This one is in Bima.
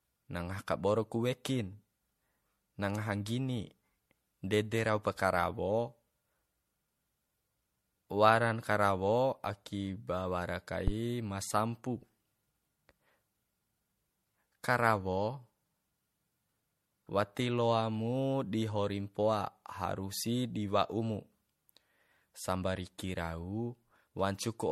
Na ngaha kaboro ku wekin na ngaha nggini ndede rau pa karawo waran karawo akiba wara kai ma sampu karawo wati loamu di hori mpoa harusi di wau mu sambariki rau wancu ku